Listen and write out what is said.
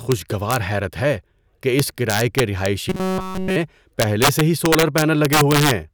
خوشگوار حیرت ہے کہ اس کرایے کے رہائشی مکان میں پہلے سے ہی سولر پینل لگے ہوئے ہیں۔